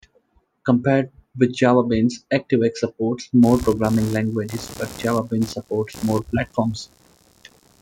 Compared with JavaBeans, ActiveX supports more programming languages, but JavaBeans supports more platforms.